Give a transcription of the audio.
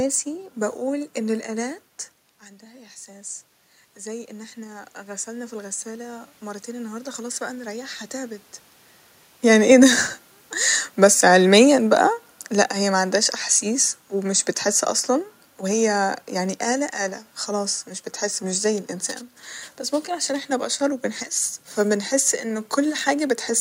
احساسي بقول ان الآلات عندها احساس ، زي ان احنا غسلنا ف الغسالة مرتين النهاردة خلاص بقى نريحها تعبت يعني ايه ده بس علميا بقى ، لا هي معندهاش احاسيس و مش بتحس اصلا وهي يعني آله آله خلاص مش بتحس ، مش زي الانسان ، بس ممكن عشان احنا بشر وبنحس ف بنحس إن كل حاجة بتحس